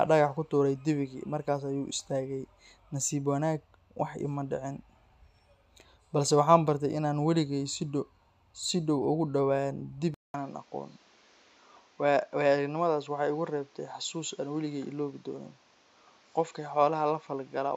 dhagax ku tuuray dibigii, markaas ayuu istaagay. Nasiib wanaag, wax iima dhicin, balse waxaan bartay in aanan waligay si dhow ugu dhowaan dibi aanan aqoon. Waayo-aragnimadaasi waxay igu reebtay xasuus aan weligay iloobi doonin. Qofkii xoolaha la falgala